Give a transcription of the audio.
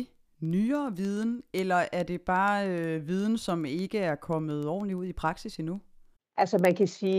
nyere viden, eller er det bare øh, viden, som ikke er kommet ordentligt ud i praksis endnu? Altså man kan